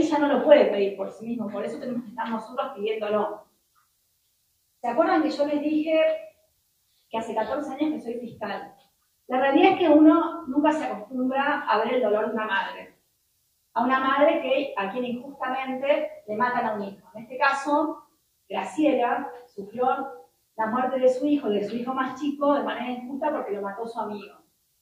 ya no lo puede pedir por sí mismo, por eso tenemos que estar nosotros pidiéndolo. ¿Se acuerdan que yo les dije que hace 14 años que soy fiscal? La realidad es que uno nunca se acostumbra a ver el dolor de una madre. A una madre que, a quien injustamente le matan a un hijo. En este caso, Graciela sufrió la muerte de su hijo, de su hijo más chico, de manera injusta porque lo mató su amigo.